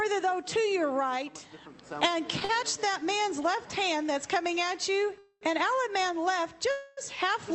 further, though, to your right and catch that man's left hand that's coming at you. And allemande left just halfway